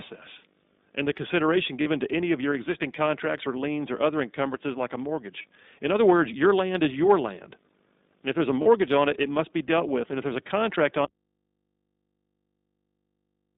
process and the consideration given to any of your existing contracts or liens or other encumbrances like a mortgage. In other words, your land is your land. And if there's a mortgage on it, it must be dealt with. And if there's a contract on